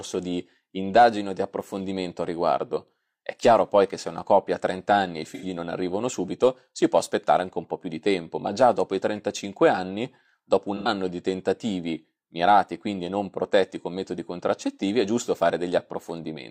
di indagine o di approfondimento a riguardo. È chiaro poi che se una coppia ha 30 anni e i figli non arrivano subito, si può aspettare anche un po' più di tempo, ma già dopo i 35 anni, dopo un anno di tentativi mirati quindi e non protetti con metodi contraccettivi, è giusto fare degli approfondimenti.